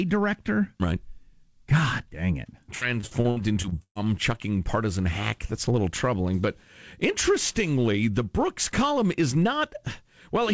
director? Right. God dang it. Transformed into bomb chucking partisan hack. That's a little troubling. But interestingly, the Brooks column is not well,